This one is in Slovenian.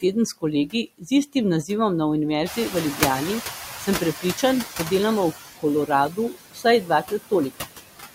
teden s kolegi z istim nazivom na Univerzi v Ljubljani, sem prepričan, da delamo v Koloradu vsaj dvakrat toliko.